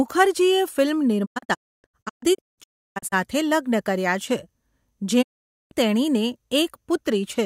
મુખર્જીએ film નિર્માતા આદિત્ય ચોપરા સાથે લગ્ન કર્યા છે, તેણીને એક પુત્રી છે.